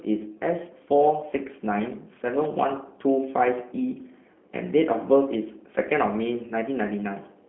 is S four six nine seven one two five E and date of birth is second of May nineteen ninety nine